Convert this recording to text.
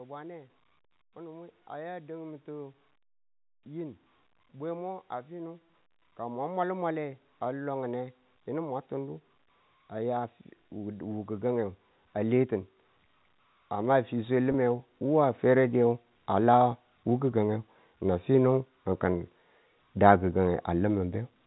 bwane a ya a danmuntin yin bwe mo a fwinu ka mwa mwallumwale ka longe nge yinu mwa tundu aya wu gi̱gang a letin amma we fiswe li̱me wu a fere di̱yang a lan wu gi̱gang nange nan finu ng ki̱n da ki̱ kan a lime mi bu.